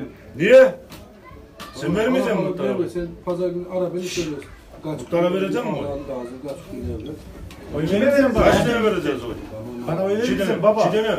Niye? Sen vermeyeceksin mutlaka. Sen pazar günü ara beni söylüyorsun. Muhtara vereceğim mi oy? Oy verirsen bana. Kaç tane vereceğiz oy? Bana oy verirsen baba. İki tane.